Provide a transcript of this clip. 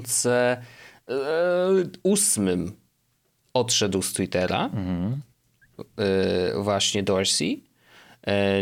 2008 y, odszedł z Twittera mhm. właśnie Dorsey. Y,